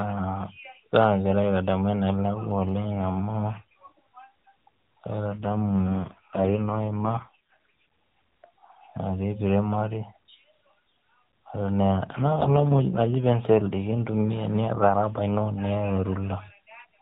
naa kagira aitadamu enelakwa oleng amu, kaitadamu larin oima atii primary, ena kalamu naji penseli nikintumia niata raba ino niata erula.